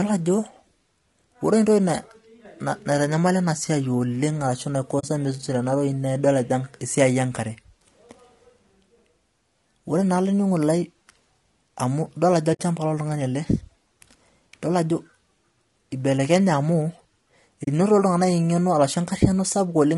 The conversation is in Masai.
ore entoki naikosa enasia enkare ore naa olaininingoni lai idolta ajo olchamba loltungani amu inotito ltunganak enkariano ashu engeno arashu